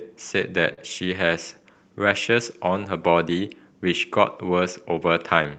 said that she has rashes on her body which got worse over time